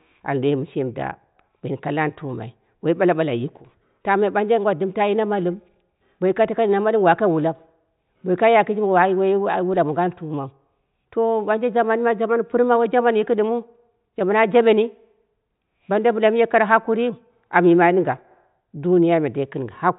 an tumai, woi ɓala ɓala yi kɨuta me ɓanje ai dɨmta yi na nalɨm, bo woi kat taka yi na malɨm wako wulau, bo woi kaiya kɨshimi woi wula mongo an tamau, to ɓanje jamani me jaman mɨ pɨrma woi jaman yiki dɨmɨu, jaman a jaɓeni banda bɨlamu ye kare hakuri am yimai ɗɨngha, duniya me dei gɨn